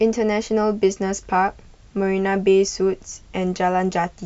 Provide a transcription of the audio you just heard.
International Business Park Marina Bay Suites and Jalan Jati